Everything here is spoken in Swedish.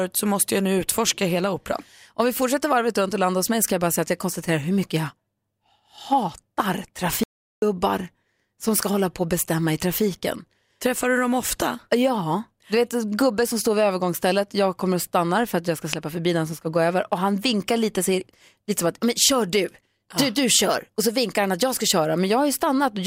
förut så måste jag nu utforska hela Operan. Om vi fortsätter varvet runt och landar hos mig ska jag bara säga att jag konstaterar hur mycket jag hatar trafikgubbar som ska hålla på och bestämma i trafiken. Träffar du dem ofta? Ja. Du vet gubbe som står vid övergångsstället, jag kommer och stannar för att jag ska släppa förbi den som ska gå över och han vinkar lite, säger, lite som att, men kör du, du, du kör. Och så vinkar han att jag ska köra, men jag har ju stannat och